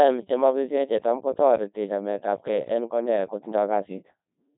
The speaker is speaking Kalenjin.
Enzymes che mabyisye chetam kotereti chameetapkeey en cornea kotindo kasit.